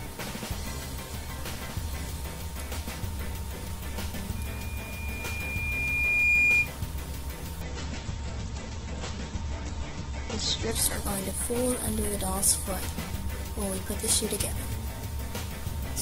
four under the doll's foot when we put the shoe together. So